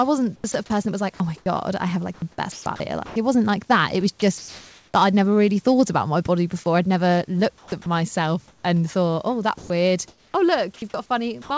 wasn't the sort of person that was like, oh my God, I have like the best body. Like, it wasn't like that. It was just that I'd never really thought about my body before. I'd never looked at myself and thought, oh, that's weird. Oh, look, you've got a funny mole